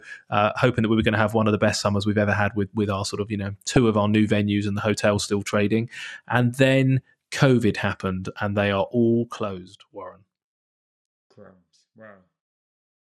uh, hoping that we were going to have one of the best summers we've ever had with, with our sort of, you know, two of our new venues and the hotel still trading. And then COVID happened and they are all closed, Warren. Crumbs. Wow.